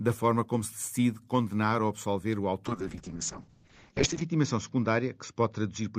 da forma como se decide condenar ou absolver o autor da vitimação. Esta vitimação secundária, que se pode traduzir, por